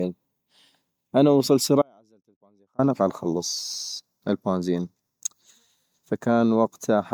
، أنا وصل سراي قال خلص البانزين - فكان وقتا